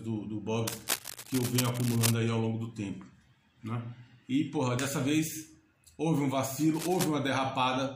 do, do Bob's que eu venho acumulando aí ao longo do tempo, né? E, porra, dessa vez houve um vacilo, houve uma derrapada,